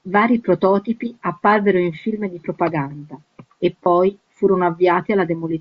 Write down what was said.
Vari prototipi apparvero in film di propaganda e poi furono avviati alla